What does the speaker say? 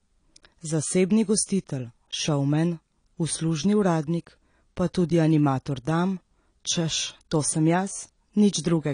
Zasebni gostitelj, šovmen, uslužni uradnik, pa tudi animator dam, češ, to sem jaz, nič drugega!